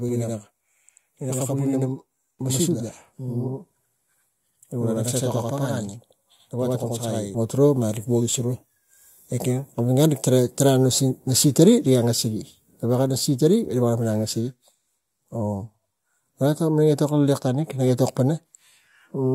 a kavul ina masut las e gura nak sa etok a pagai i ga veko tokon sakai gan kara vogi so ekeng leamatan gan kara traim angasigi ra tari rik angasik ir na ve ta si nari kes o vo etok akival na e tok pana